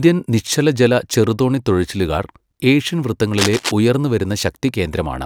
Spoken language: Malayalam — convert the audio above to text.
ഇന്ത്യൻ നിശ്ചലജല ചെറുതോണി തുഴച്ചിലുകാർ ഏഷ്യൻ വൃത്തങ്ങളിലെ ഉയർന്നുവരുന്ന ശക്തികേന്ദ്രമാണ്.